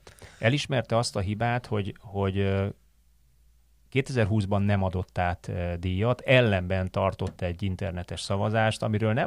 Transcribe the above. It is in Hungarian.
Elismerte azt a hibát, hogy, hogy 2020-ban nem adott át díjat, ellenben tartott egy internetes szavazást, amiről nem